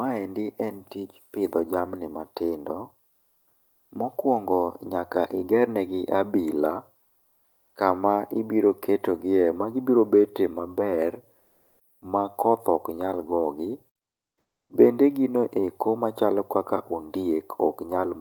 Maendi en tij pidho jamni matindo. Mokuongo nyaka iger negi abila, kama ibiro ketogie magibiro bete maber, ma koth ok nyal gogi, bende gino eko machalo ondiek ok nyal